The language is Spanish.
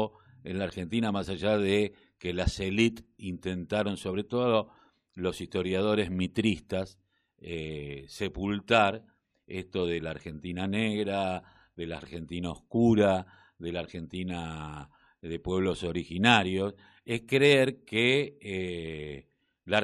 en la Argentina, más allá de que las élites intentaron, sobre todo los historiadores mitristas, eh, sepultar esto de la Argentina negra, de la Argentina oscura, de la Argentina de pueblos originarios, es creer que eh, la